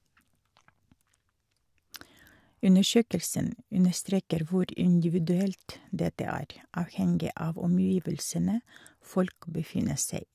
- Undersøkelsen understreker hvor individuelt dette er , avhengig av omgivelsene folk befinner seg